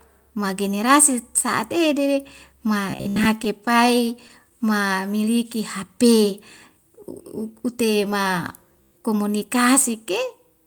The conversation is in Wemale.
magenarasi saat edede ma'enhakep pai ma maliki hapei u u utema komunikasi ke